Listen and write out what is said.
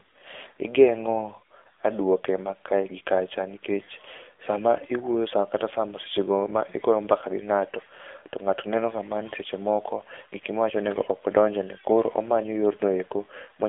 igeng'o adwoke ma kae gi kacha nikech sama iwuoyo kata seche go ma igo mbaka gi ng'ato, to ng'ato neno ga mana ni seche moko giki miwachonego ok donjne, koro omanyo yorno eko